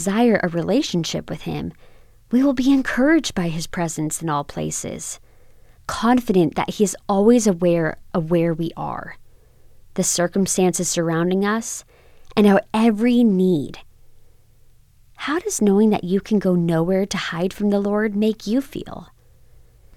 desire a relationship with Him, we will be encouraged by His presence in all places, confident that He is always aware of where we are, the circumstances surrounding us, and our every need. How does knowing that you can go nowhere to hide from the Lord make you feel?